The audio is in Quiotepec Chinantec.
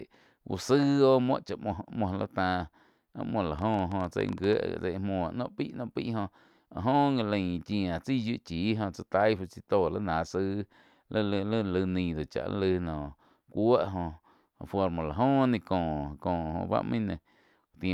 úh zaig óh muo chá muoh lí táh áh muoh la jóh joh chaíh gíeh muoh noh páih joh lá joh gá lain chía tsaí yíu chí jóh tsá taí chaí tó li náh záig laí-laí nido chá li laíg noh cuó joh forma la joh ni cóh-cóh bá mí ni